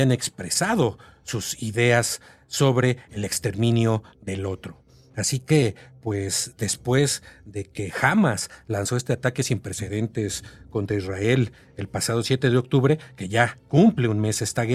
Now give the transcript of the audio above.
expresado sus ideas sobre el exterminio del otro. Así que pues después de que Hamas lanzó este ataque sin precedentes contra Israel el pasado 7 de octubre, que ya cumple un mes esta